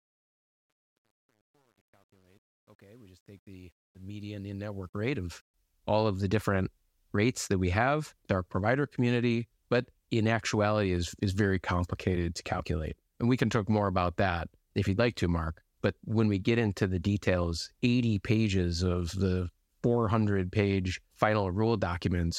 sounds relatively straightforward to calculate. Okay, we just take the, the median in network rate of all of the different rates that we have, our provider community, but in actuality is is very complicated to calculate. And we can talk more about that if you'd like to, Mark. But when we get into the details, 80 pages of the 400 page final rule documents